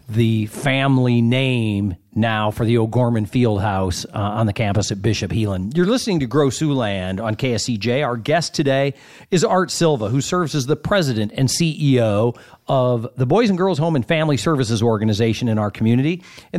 the family name now for the O'Gorman Fieldhouse uh, on the campus at Bishop Heelan. You're listening to Grow Siouxland on KSCJ. Our guest today is Art Silva, who serves as the president and CEO of the Boys and Girls Home and Family Services Organization in our community. In